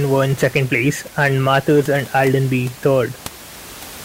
won second place, and Mathers and Haldenby third.